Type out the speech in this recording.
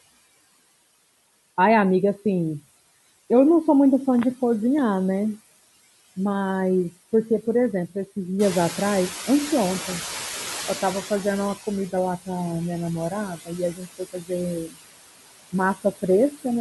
Ai, amiga, assim. Eu não sou muito fã de cozinhar, né? Mas, porque, por exemplo, esses dias atrás, anteontem, eu estava fazendo uma comida lá com a minha namorada e a gente foi fazer massa fresca,